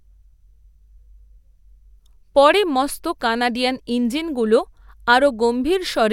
পরে মস্ত কানাডিয়ান, ইঞ্জিনগুলো, আরও গম্ভীর স্বরে,